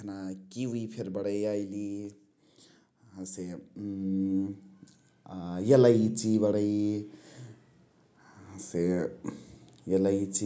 किवी फेरी बणै याइली । हसे एलइची बणै हसे एलइची